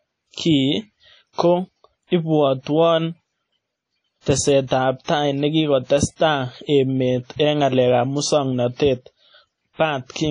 kii kobwotwon teset ab tai ne kikotestai emet en ngalekab muswognotet bat kin